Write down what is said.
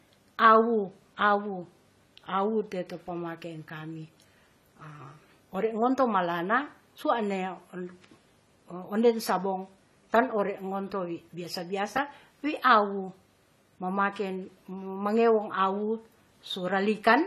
awu, awu teto pamakeen kami ore ngonto malana suwa'ne onde sabong. Tan ore ngonto wi biasa-biasa wi awu mamake ni mangewong awu suralikan